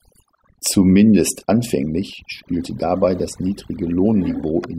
Zumindest anfänglich spielte dabei das niedrige Lohnniveau in